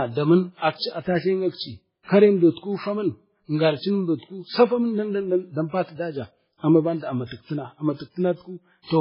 damin akci a fatlen akci karemdut ku famin, tinatku